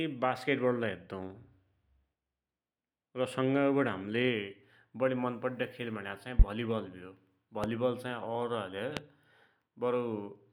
वास्केटबल लै हेद्दु, र संगै हमले मन पड्या खेल भुण्या चाही भलिवल भ्यो, भलिवल चाही और है लै वरु